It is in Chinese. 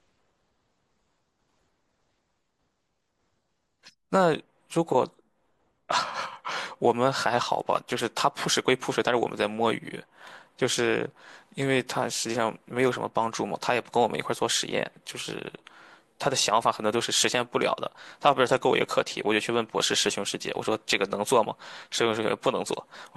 那如果我们还好吧，就是他 push 归 push，但是我们在摸鱼。就是因为他实际上没有什么帮助嘛，他也不跟我们一块儿做实验，就是他的想法很多都是实现不了的。他不是他给我一个课题，我就去问博士师兄师姐，我说这个能做吗？师兄师姐不能做，我